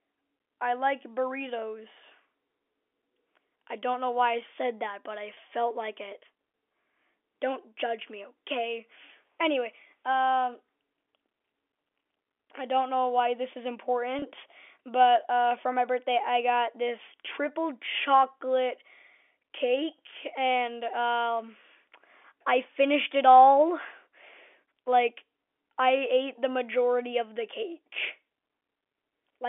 I like burritos. I don't know why I said that, but I felt like it. Don't judge me, okay? Anyway, um, I don't know why this is important, but uh, for my birthday, I got this triple chocolate cake, and um, I finished it all. Like, I ate the majority of the cake.